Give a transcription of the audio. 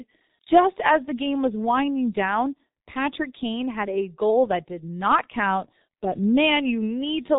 just as the game was winding down, Patrick Kane had a goal that did not count. But man, you need to